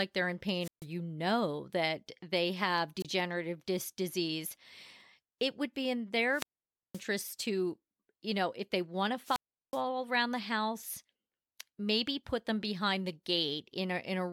like they're in pain you know that they have degenerative disc disease it would be in their interest to you know if they want to all around the house maybe put them behind the gate in a in a